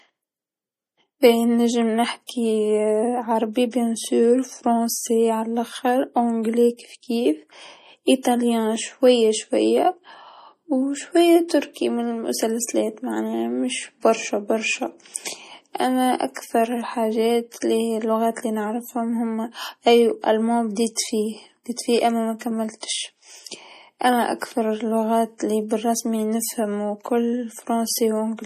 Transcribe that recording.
باه نجم نحكي عربي أكيد فرونسي على لاخر أونجلي كيف كيف، إيطالي شويا شويا و شويا تركي من المسلسلات معناه مش برشا برشا، أما أكثر الحاجات لهي اللغات لنعرفهم هوما أي و ألماني بديت فيه ، بديت فيه أما مكملتش، أما أكثر لللغات لي بالرسمي نفهم و كل فرونسي أونغلي.